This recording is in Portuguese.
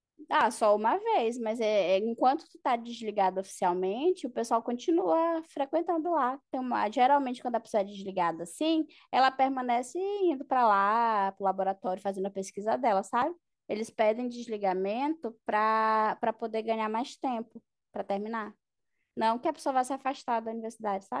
Ah, só uma vez, mas é, é- enquanto tu tá desligado oficialmente, o pessoal continua frequentando lá. Tem uma, geralmente, quando a pessoa é desligada assim, ela permanece indo para lá, pro laboratório, fazendo a pesquisa dela, sabe? Eles pedem desligamento para para poder ganhar mais tempo para terminar. Não que a pessoa vá se afastar da universidade, sabe?